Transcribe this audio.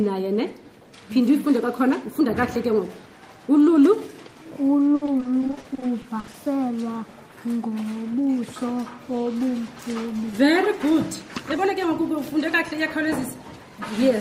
binayene. Pin di pou dyo bedroom. resurrection. Ou lulu. Ou lulu. Ou paselwa. ngobuso obumfubi very good ebona ke ngoku ufunde kakuhle iyakhawulezisa yes